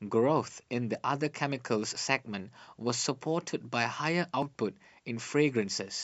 growth in the other chemicals segment was supported by higher output in fragrances